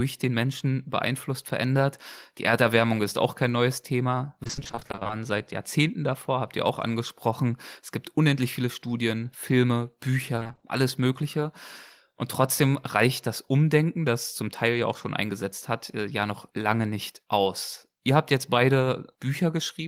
durch den Menschen beeinflusst verändert. Die Erderwärmung ist auch kein neues Thema. Wissenschaftler waren seit Jahrzehnten davor, habt ihr auch angesprochen. Es gibt unendlich viele Studien, Filme, Bücher, alles Mögliche. Und trotzdem reicht das Umdenken, das zum Teil ja auch schon eingesetzt hat, äh, ja noch lange nicht aus. Ihr habt jetzt beide Bücher geschrieben